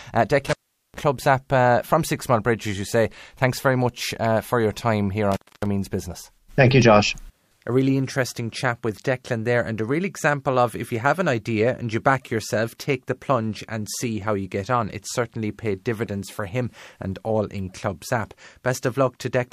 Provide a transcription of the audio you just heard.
Uh, Declan Clubzap uh, from Sixmilebridge, as you say, thanks very much for your time here on Means Business. Thank you, Josh a really interesting chat with Declan there, and a real example of if you have an idea and you back yourself, take the plunge and see how you get on. It certainly paid dividends for him and all in Clubzap. Best of luck to Declan